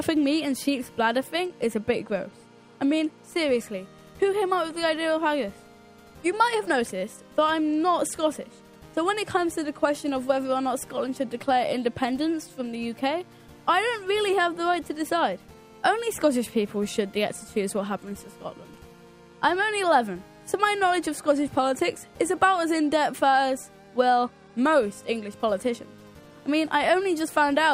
stuffing meat and sheep's bladder thing is a bit gross. I mean, seriously, who came up with the idea of haggis? You might have noticed that I'm not Scottish, so when it comes to the question of whether or not Scotland should declare independence from the UK, I don't really have the right to decide. Only Scottish people should get to choose what happens to Scotland. I'm only 11, so my knowledge of Scottish politics is about as in-depth as, well, most English politicians. I mean, I only just found